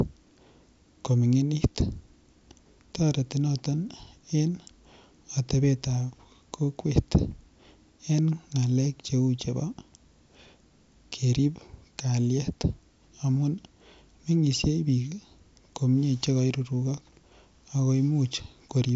kominginit toreti noton en atebetap kokwet en ngalek cheu chebo kerib kalyet amun mengisie komie bik Che koirurukok ako Imuch